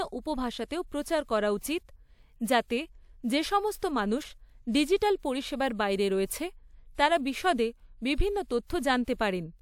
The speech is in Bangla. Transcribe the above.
উপভাষাতেও প্রচার করা উচিত, যাতে যে সমস্ত মানুষ ডিজিটাল পরিষেবার বাইরে রয়েছে, তারা বিশদে বিভিন্ন তথ্য জানতে পারেন।